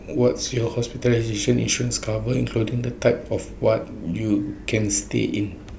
what's your hospitalization insurance covers including the type of what you can stay in